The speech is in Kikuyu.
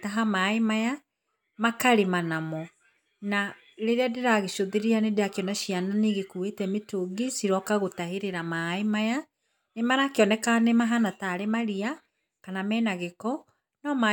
maaĩ maya makarĩma namo. Na rĩrĩa ndĩragĩcũthĩrĩria nĩndĩrakĩona ciana cikuĩte mĩtũngi cioka gũtahĩrĩra maaĩ maya. Nĩmarakĩoneka ta arĩ mariya kana mena gĩko, no maaĩ